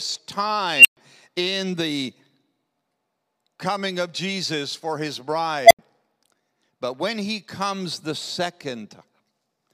time in the coming of Jesus for his bride. But when he comes the second time,